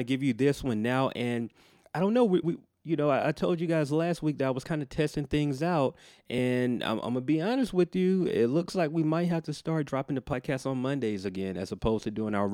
to give you this one now. And I don't know, we, we you know, I, I, told you guys last week that I was kind of testing things out, and I'm, I'm, gonna be honest with you. It looks like we might have to start dropping the podcast on Mondays again, as opposed to doing our